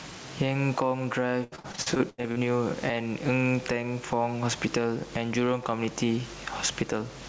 Eng Kong Drive Sut Avenue and Ng Teng Fong Hospital and Jurong Community Hospital